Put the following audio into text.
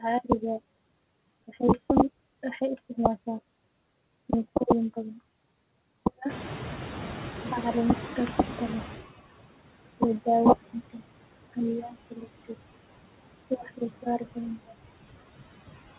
cadhiga waxay isticmaashaa kiimikooyin badan sida bacriminta sunta leh iyo dawooyinka cayayaanka lagu dilo si wax soo saar badan loo helo.